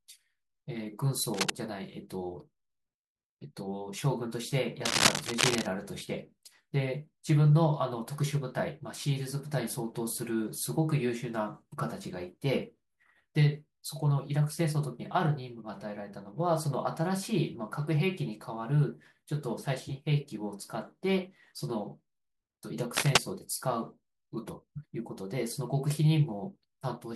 えー軍曹じゃない、えっと、えっと、将軍としてやってたんですよ、ジェネラルとして。で、自分の、あの、特殊部隊、まあ、シールズ部隊に相当する、すごく優秀な部下たちがいて、で、そこのイラク戦争の時にある任務が与えられたのは、その新しい、まあ、核兵器に代わる、ちょっと最新兵器を使って、そのとイラク戦争で使うということで、その極秘任務を担当